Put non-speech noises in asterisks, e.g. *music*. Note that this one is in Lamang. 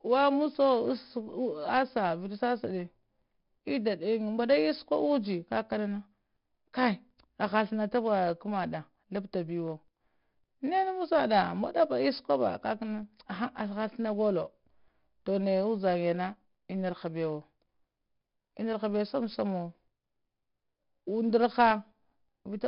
wa musuwe usa *hesitation* asha vita sasadade edaina mbadda eskuwa uji kakana aha thana takamada labtabiwo nenan musadda mbadaba esukabe kakana ha aha thana gullowo toh naya uzangayana ennaraha bewo ennarahabew samsamwo undaraha vita